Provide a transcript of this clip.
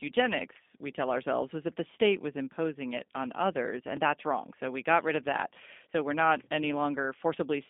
eugenics we tell ourselves was that the state was imposing it on others and that's wrong so we got rid of that so we're not any longer forcibly